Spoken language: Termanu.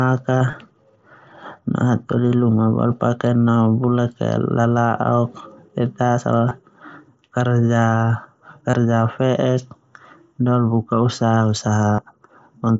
a no hataholi luma boe ala paken neu bula lala'ok te ta so na kerja kerja fe'ek te ta so na ala buka